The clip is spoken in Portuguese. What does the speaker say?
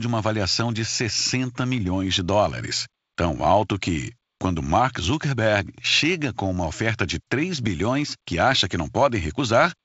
de uma avaliação de 60 milhões de dólares, tão alto que, quando Mark Zuckerberg chega com uma oferta de 3 bilhões que acha que não podem recusar,